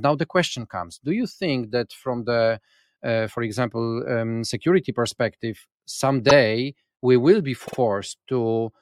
now the question comes: Do you think that from the, uh, for example, um, security perspective, someday we will be forced to